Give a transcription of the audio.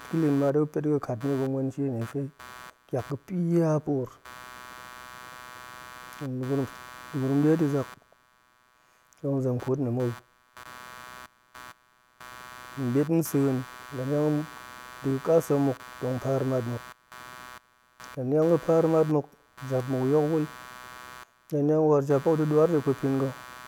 ga̱ lin ma ɗe ga̱ pet da̱ ga̱ kat ni gu ma̱en shie niefe ƙiak ga̱ pia puur, nda̱ gurum nda̱ gurum ɗe ɗi zak, tong zem kut na̱ mou, nɓit nsa̱n, laniang da̱ ƙa sek muk, tong paar mat muk, laniang ga̱ paar mat muk, jap muk yok wul, laniang war jap hok da̱ ɗuar ɗi pa̱epin ga̱,